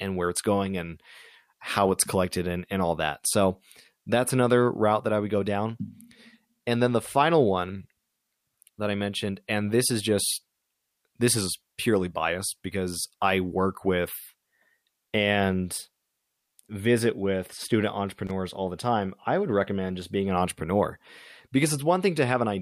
and where it's going and how it's collected and, and all that. So that's another route that I would go down. And then the final one that I mentioned, and this is just this is purely bias because I work with and visit with student entrepreneurs all the time. I would recommend just being an entrepreneur because it's one thing to have an